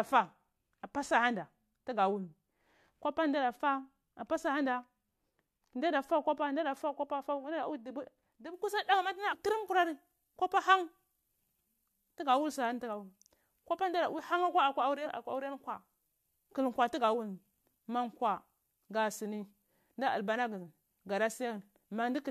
ta npa su ahanda byaa wul ni kwapa ni tuga wul ni apa sa ahanda ndada pa kwapa ndadapukwapa dubu kusan ɗuɓu dori dari tuna bwi turum kwari koba han tuga wul saani kobani ndo diya bwi ni han akwa aurai nkwa nkul nkwa ni buga wul ni ma nkwa ga suni nda dulba laghu ni goda suyakur ndadiya